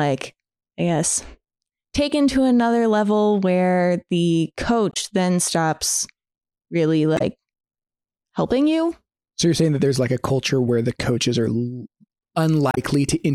like, I guess, taken to another level where the coach then stops really like helping you. So you're saying that there's like a culture where the coaches are unlikely to